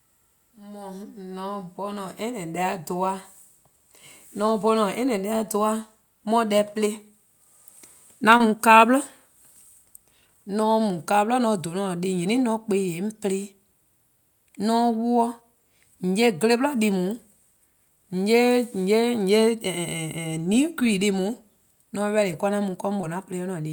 'On mor :mor 'an 'bhorn 'an any deh-a dhen-a dih, :mor 'an 'bhorn 'an any deh-a dhen-a 'on 'ye deh plo, 'an m u kaa 'bli, :mor 'on mu :kaa 'bli :mor 'o n dhen-a deh+ 'nyene' :yee' 'on kpa-ih 'onm plo-ih. :mor 'on 'wluh 'de, :yee' 'de gle 'bli 'i deh+ 'i :dao' :yee' 'on 'ye new creet 'i :daa, :mor 'on ready :yee'. 'de 'an mu 'de 'an plo-dih :an-a'a: deh+